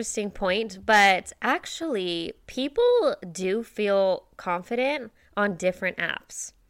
interesting point, but actually, people do feel confident on different apps.